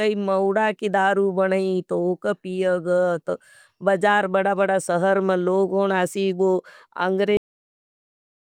काई मौड़ा की दारू बनई। तो उक पिय गत बजार बड़ा बड़ा सहर में लोगन आसी। वो अंग्रेजी सराप